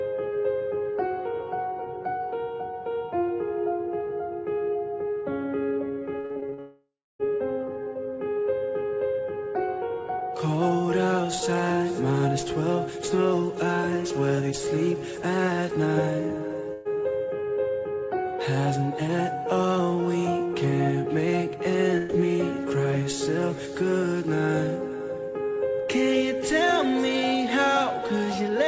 Hasn't at all, we can't make ends meet Cry yourself goodnight